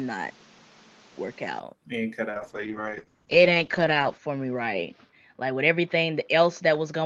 not work out. It ain't cut out for you, right? It ain't cut out for me, right? Like with everything else that was going